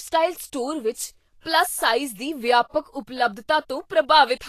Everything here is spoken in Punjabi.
ਸਟੋਰ ਵਿੱਚ ਪਲੱਸ ਸਾਈਜ਼ ਦੀ ਵਿਆਪਕ ਉਪਲੱਬਧਤਾ ਤੋਂ ਪ੍ਰਭਾਵਿਤ